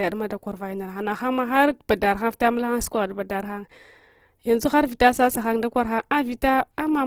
yaguma dakor vage nda naghan naghanma har badar hang mamula hang sukoghe tube dar hang yanzu harvita sasahang dakor hang avita ah’ mama